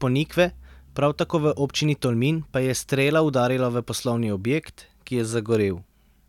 Ponikve, prav tako v občini Tolmin, pa je strela udarila v poslovni objekt, ki je zagorel.